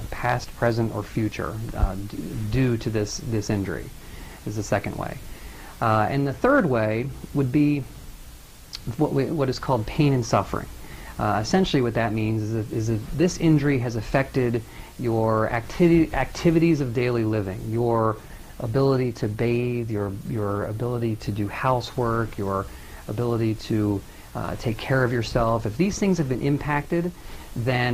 past, present, or future uh, due to this, this injury is the second way. Uh, and the third way would be what, we, what is called pain and suffering. Uh, essentially what that means is that, is that this injury has affected your activi activities of daily living, your ability to bathe, your, your ability to do housework, your ability to uh, take care of yourself. If these things have been impacted, then